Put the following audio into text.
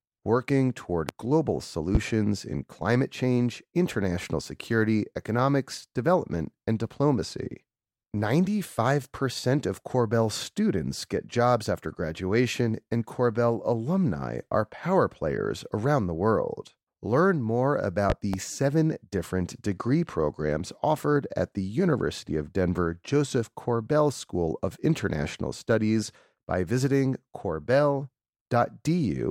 working toward global solutions in climate change, international security, economics, development, and diplomacy. 95% of Korbel students get jobs after graduation, and Korbel alumni are power players around the world. Learn more about the seven different degree programs offered at the University of Denver Josef Korbel School of International Studies by visiting korbel.du.edu.